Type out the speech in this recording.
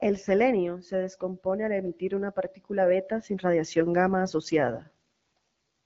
El Se se descompone al emitir una partícula beta sin radiación gamma asociada.